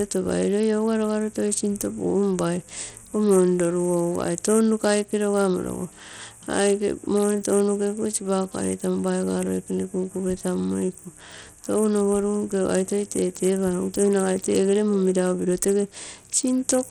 piotopai, loi ouga rogaro toi sinto punpai iko moni rorusoigai touno nokaikoe rogamorogo. Aike moni tounoke ikose sipaka etamo loikene kunkupe tanmoi iko touno poru nkagai toi tetepam, toinagai tesere munira upiro tese sinto